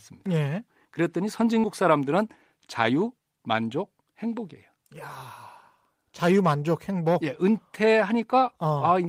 예. 그랬더니 선진국 사람들은 자유, 만족, 행복이에요. 야. 자유 만족 행복. 예, 은퇴하니까 어. 아 이제